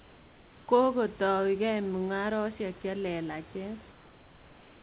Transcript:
Kokotoukei mung'aresyek che lelachen.